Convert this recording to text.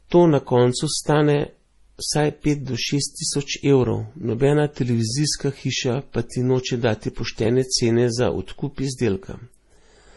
To na koncu stane vsaj pet do šest tisoč evrov, nobena televizijska hiša pa ti noče dati poštene cene za odkup izdelka.